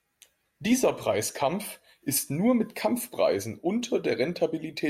Dieser Preiskampf ist nur mit Kampfpreisen unter der Rentabilitätsgrenze